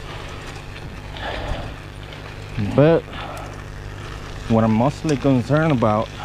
but what I'm mostly concerned about